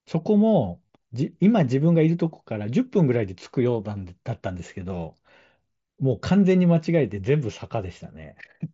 そこも、じ、今自分がいるとこから10分ぐらいで着くようなんでだったんですけど、もう完全に間違えて全部坂でしたね。